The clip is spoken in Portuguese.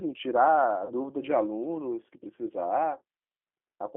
tirar a dúvida de alunos que precisar,